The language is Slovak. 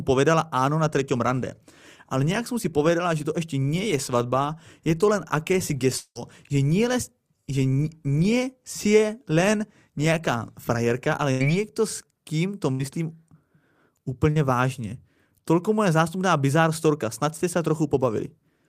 povedala áno na treťom rande. Ale nejak som si povedala, že to ešte nie je svadba, je to len akési gesto, že nie, les, že nie si je len nejaká frajerka, ale niekto, s kým to myslím úplne vážne. Toľko moja zástupná bizár storka. Snad ste sa trochu pobavili.